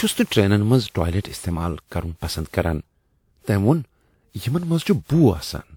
چھس نہٕ ٹرینن منٛز ٹوائلٹ استعمال کرن پسند کران، تٔمۍ ووٚن، "یمن منٛز چھ بو یوان۔"